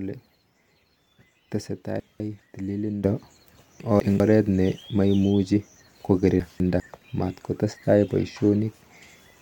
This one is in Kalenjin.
koraa seikalit tugun